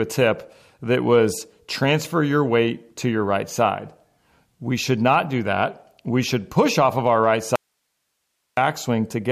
a tip that was transfer your weight to your right side. We should not do that. We should push off of our right side backswing to get